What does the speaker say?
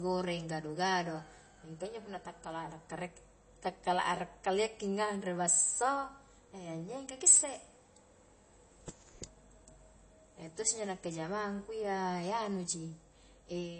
goreng, gado-gado, mingka injo punna takkala, takkala akrak kaliaki nganre basso, anyengka ki isse iya to isse injo nakke jamangku iya, anuji,